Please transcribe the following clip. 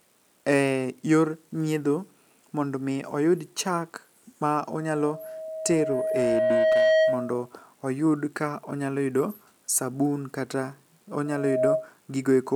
e yor nyiedho. Mondo mi oyud chak ma onyalo tero e duka mondo oyud ka onyalo yudo sabun kata onyalo yudo gigieko